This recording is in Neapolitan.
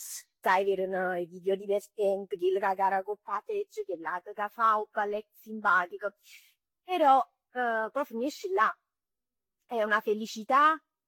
sai veren 'e video divertenti, chill ca care 'a copp 'a seggia, chillat ca fa 'o ballett simpatico, però poi finisce là. È una felicità,